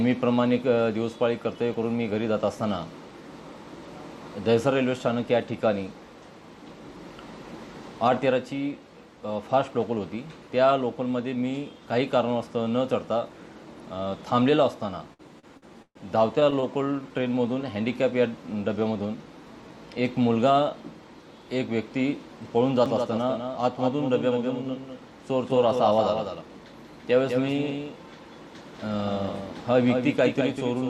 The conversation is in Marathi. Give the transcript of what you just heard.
नेहमीप्रमाणे दिवसपाळी कर्तव्य करून मी घरी जात असताना दहसर रेल्वे स्थानक या ठिकाणी आठ तेराची फास्ट लोकल होती त्या लोकलमध्ये मी काही कारणास्तव न चढता थांबलेला असताना धावत्या लोकल ट्रेनमधून हँडिकॅप या डब्यामधून एक मुलगा एक व्यक्ती पळून जात असताना आतमधून डब्यामधून चोर चोर असा आवाज आला त्यावेळेस मी हा व्यक्ती काहीतरी चोरून जात आहे